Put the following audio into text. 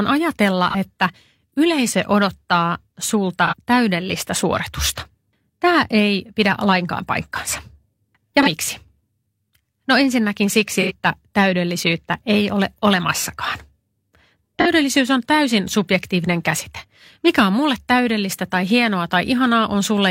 ajatella, että yleisö odottaa sulta täydellistä suoritusta. Tämä ei pidä lainkaan paikkaansa. Ja miksi? No ensinnäkin siksi, että täydellisyyttä ei ole olemassakaan. Täydellisyys on täysin subjektiivinen käsite. Mikä on mulle täydellistä tai hienoa tai ihanaa on sulle